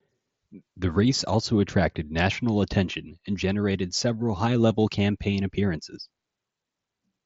The race also attracted national attention and generated several high-level campaign appearances.